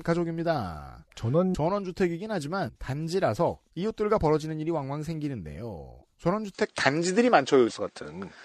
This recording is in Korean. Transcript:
가족입니다. 전원주택 전원주택이긴 하지만 단지라서 이웃들과 벌어지는 일이 왕왕 생기는데요. 전원주택 단지들이 많죠, 같은.